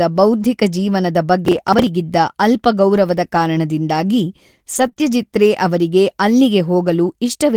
ಬೌದ್ಧಿಕ ಜೀವನದ ಬಗ್ಗೆ ಅವರಿಗಿದ್ದ ಅಲ್ಪ ಗೌರವದ ಕಾರಣದಿಂದಾಗಿ ಸತ್ಯಜೀತ್ ರೇ ಅವರಿಗೆ ಅಲ್ಲಿಗೆ ಹೋಗಲು